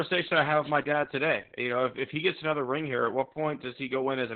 conversation I have with my dad today. You know, if, if he gets another ring here, at what point does he go in as an